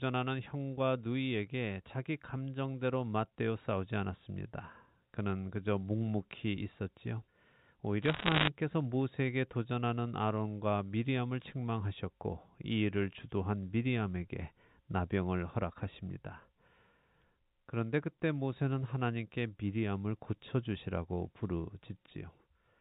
도전하는 형과 누이에게 자기 감정대로 맞대어 싸우지 않았습니다. 그는 그저 묵묵히 있었지요. 오히려 하나님께서 모세에게 도전하는 아론과 미리암을 책망하셨고 이 일을 주도한 미리암에게 나병을 허락하십니다. 그런데 그때 모세는 하나님께 미리암을 고쳐주시라고 부르짖지요.